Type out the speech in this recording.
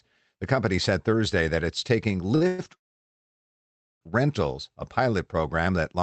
The company said Thursday that it's taking Lyft Rentals, a pilot program that